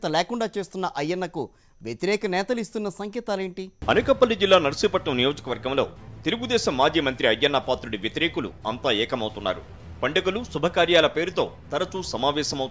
లేకుండా చేస్తున్న అయ్యన్నకు వ్యతిరేక నేతలు ఇస్తున్న సంకేతాలేంటి అనకపల్లి జిల్లా నర్సీపట్నం నియోజకవర్గంలో తెలుగుదేశం మాజీ మంత్రి అయ్యన్న పాత్రుడి వ్యతిరేకులు అంతా ఏకమవుతున్నారు పండుగలు శుభకార్యాల పేరుతో తరచూ సమావేశమవుతున్నారు